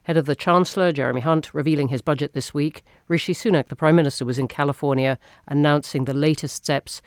Head of the Chancellor, Jeremy Hunt, revealing his budget this week. Rishi Sunak, the Prime Minister, was in California announcing the latest steps